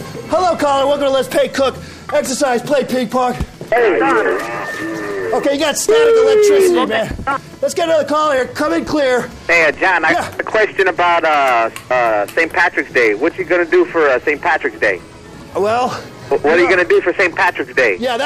Hello, caller. Welcome to Let's Pay Cook. Exercise, play ping pong. Okay, you got static electricity, man. Let's get another call here. Come in clear. Hey, uh, John, I yeah. a question about uh, uh, St. Patrick's Day. What you going to do for uh, St. Patrick's Day? Well... What are you going to do for St. Patrick's Day? Yeah,